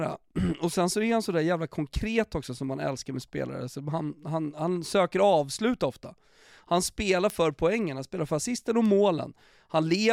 och sen så är han sådär jävla konkret också som man älskar med spelare, så han, han, han söker avslut ofta. Han spelar för poängen, han spelar för assisten och målen. Han lever